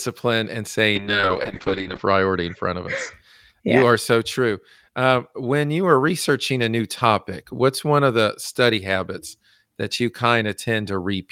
discipline and saying no and putting a priority in front of us. Yeah. You are so true. Uh, when you are researching a new topic, what's one of the study habits that you kind of tend to repeat